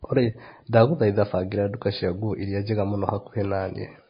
Olĩ ndagũthaitha bangĩra nduka cia nguo iria njega mũno hakuhĩ naniĩ .